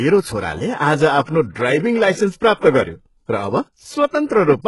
मेरो छोराले आज आफ्नो ड्राइभिङ लाइसेन्स प्राप्त गऱ्यो र अब स्वतन्त्र रूपमा